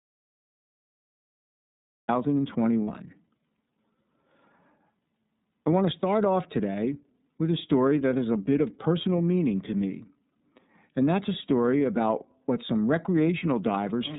2021. I want to start off today with a story that has a bit of personal meaning to me, and that's a story about what some recreational divers